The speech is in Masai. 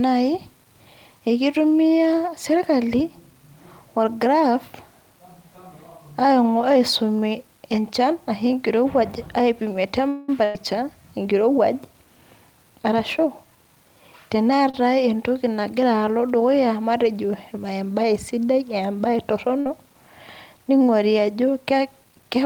nai, ekitumia serkali, or graph, aisumie enchan ashu enkirowuaj aipimie temperature, enkirowuaj, arashu teneetai entoki nagira alo dukuya matejo ebae sidai ebae torronok, ning'ori ajo ke